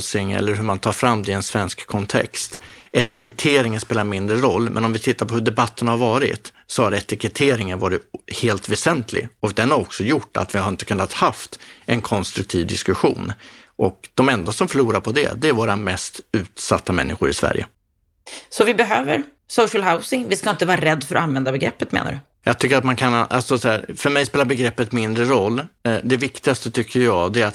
housing eller hur man tar fram det i en svensk kontext. Etiketteringen spelar mindre roll, men om vi tittar på hur debatten har varit så har etiketteringen varit helt väsentlig och den har också gjort att vi har inte kunnat haft en konstruktiv diskussion. Och de enda som förlorar på det, det är våra mest utsatta människor i Sverige. Så vi behöver social housing. Vi ska inte vara rädda för att använda begreppet menar du? Jag tycker att man kan, alltså så här, för mig spelar begreppet mindre roll. Eh, det viktigaste tycker jag, det är att